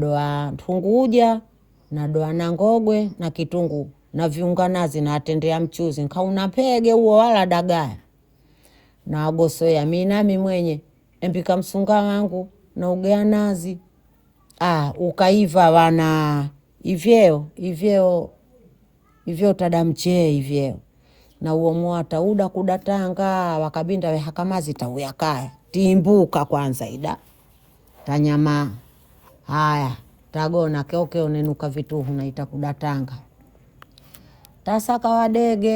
doa tungu uja, na doa nangogwe, na kitungu. Na viunga nazi na atendi ya mchuzi. Nkahu napege uwaladaga. Na goswe ya minami mwenye. Mpika mtsunga wangu, na ugea nazi. Haa, ukaiva wana Ivieo, ivieo. Ivieo tada mchie ivieo. Na uomua tauda kudatangaaa. Wakabinda wehaka mazi tauyakaya. Tiimbuka kwanzaida. Tanya maa. Haya, tagona keoke onenuka vituhuna. Ita kudatanga. Tasaka wadege.